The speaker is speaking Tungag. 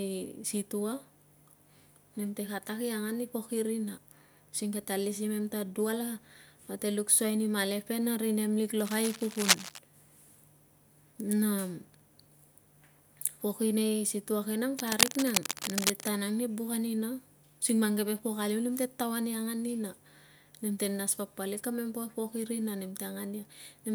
inei situanem te katak i ol i angan ni pok iring using kate alisimem ta dual na kate luk suai ni mala pan na kate luk suai ni ri nem lik lokai i pukun na pok i nei situ ke nng parik nng nem te tama nang ni buk ani na using many keve pok aliu nem te taua ni angan ni na nemte nas papalik kamem ke pok irina nemte angan nem